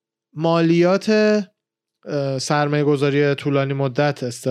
مالیات سرمایه گذاری طولانی مدت